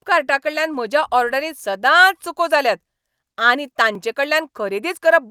फ्लीपकार्टाकडल्यान म्हज्या ऑर्डरींत सदांच चुको जाल्यात आनी तांचेकडल्यान खरेदीच करप